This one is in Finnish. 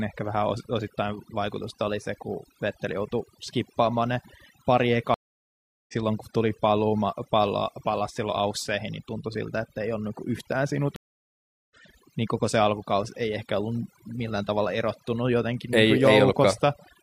ehkä vähän osittain vaikutusta oli se, kun Vetteli joutui skippaamaan ne pari ekaa silloin kun tuli paluuma palla, pala silloin ausseihin, niin tuntui siltä, että ei ole niinku yhtään sinut niin koko se alkukausi ei ehkä ollut millään tavalla erottunut jotenkin ei, niin joukosta,